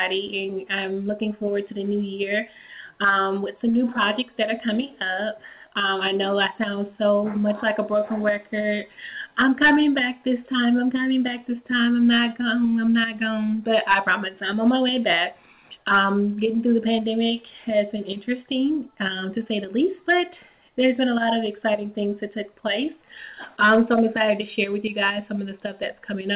everybody and I'm looking forward to the new year um, with some new projects that are coming up. Um, I know I sound so much like a broken record. I'm coming back this time. I'm coming back this time. I'm not gone. I'm not gone. But I promise I'm on my way back. Um, getting through the pandemic has been interesting um, to say the least, but there's been a lot of exciting things that took place. Um, so I'm excited to share with you guys some of the stuff that's coming